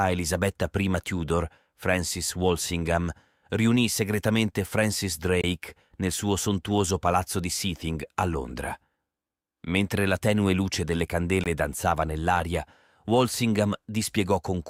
Elisabetta I Tudor, Francis Walsingham, riunì segretamente Francis Drake nel suo sontuoso palazzo di Seething a Londra. Mentre la tenue luce delle candele danzava nell'aria, Walsingham dispiegò con